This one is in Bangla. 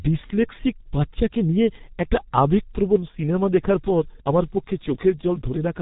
ডিসলেক্সিক বাচ্চাকে নিয়ে একটা আবেগপ্রবণ সিনেমা দেখার পর আমার পক্ষে চোখের জল ধরে রাখা